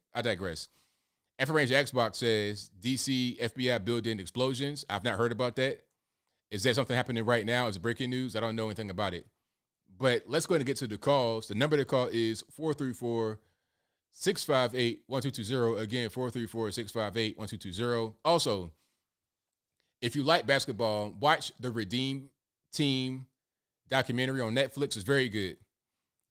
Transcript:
I digress. Ranger Xbox says DC FBI building explosions. I've not heard about that. Is there something happening right now? Is it breaking news? I don't know anything about it. But let's go ahead and get to the calls. The number to call is 434 658 1220. Again, 434 658 1220. Also, if you like basketball, watch the Redeem Team documentary on Netflix. It's very good.